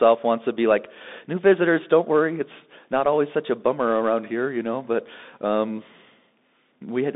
self wants to be like, new visitors, don't worry. It's not always such a bummer around here, you know, but um, we, had,